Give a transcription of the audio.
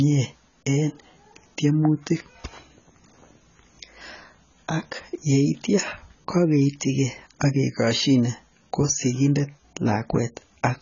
komyee en tiemutik ak yeityo kakeityikei ak kekoshine ko sikindet lakwet ak